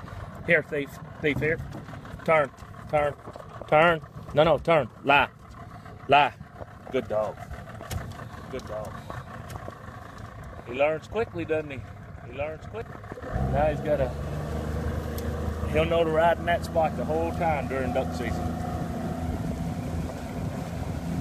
Here, thief, thief, here. Turn, turn, turn. No, no, turn. Lie, lie. Good dog. He learns quickly, doesn't he? Now he's got a. He'll know to ride in that spot the whole time during duck season.